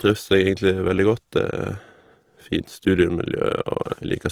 trives jeg egentlig veldig godt, det er fint studiemiljø, og jeg liker